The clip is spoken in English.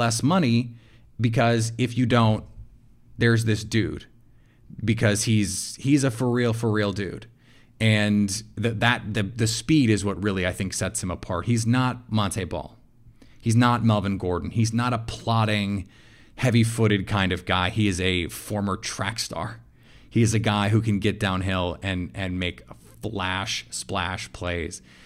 less money because if you don't, there's this dude because he's he's a for real for real dude and the, that the, the speed is what really I think sets him apart. He's not Montee Ball. He's not Melvin Gordon. He's not a plotting, heavy-footed kind of guy. He is a former track star. He is a guy who can get downhill and and make flash splash plays.